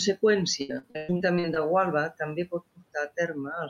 conseqüència, l'Ajuntament de Gualba també pot portar a terme